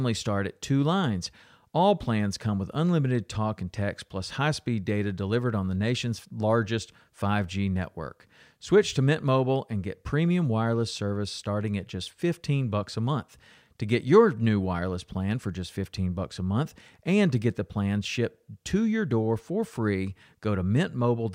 start at two lines. All plans come with unlimited talk and text plus high speed data delivered on the nation's largest 5G network. Switch to Mint Mobile and get premium wireless service starting at just 15 bucks a month to get your new wireless plan for just 15 bucks a month and to get the plan shipped to your door for free go to mintmobile.com